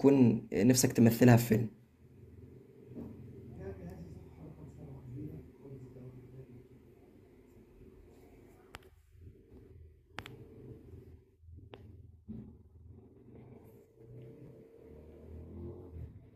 تكون نفسك تمثلها في فيلم